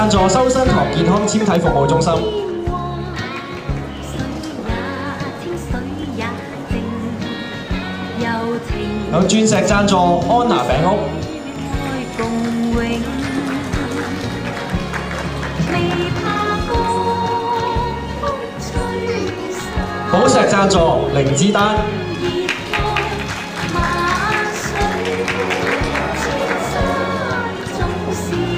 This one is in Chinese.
助修身堂健康簽體服務中心，有鑽石贊助安娜餅屋，寶石贊助靈芝丹。